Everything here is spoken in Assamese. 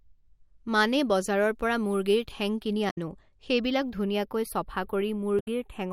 মানে বজাৰৰ পৰা মুৰ্গীৰ ঠেং কিনি আনোঁ সেইবিলাক ধুনীয়াকৈ চফা কৰি মুৰ্গীৰ ঠেঙৰ